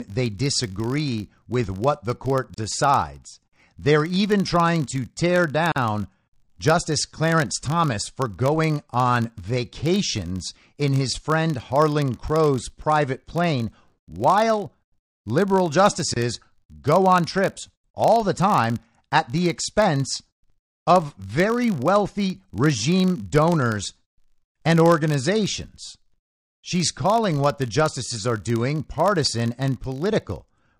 they disagree with what the court decides. They're even trying to tear down Justice Clarence Thomas for going on vacations in his friend Harlan Crow's private plane while liberal justices go on trips all the time at the expense of very wealthy regime donors and organizations. She's calling what the justices are doing partisan and political,